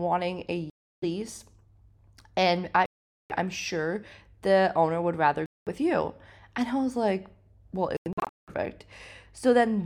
wanting a year lease and at I'm sure the owner would rather with you. And I was like, well, isn't that perfect? So then